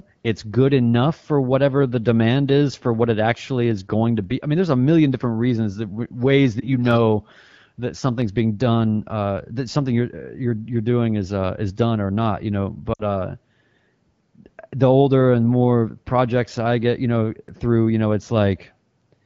It's good enough for whatever the demand is for what it actually is going to be. I mean, there's a million different reasons that ways that you know that something's being done, uh, that something you're you're you're doing is uh, is done or not, you know. But uh, the older and more projects I get, you know, through, you know, it's like